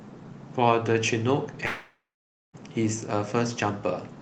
for the Chinook is a first jumper